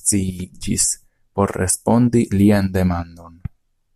rekonsciiĝis por respondi lian demandon.